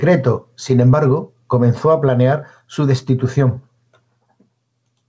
secreto, sin embargo, comenzó a planear su destitución.